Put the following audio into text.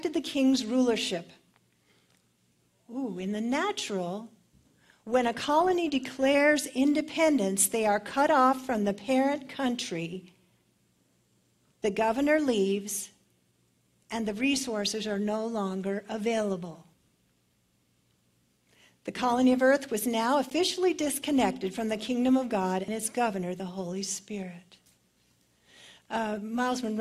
the king's rulership. Ooh, in the natural, when a colony declares independence, they are cut off from the parent country. The governor leaves, and the resources are no longer available. The colony of earth was now officially disconnected from the kingdom of God and its governor, the Holy Spirit. Uh, Myles Munroe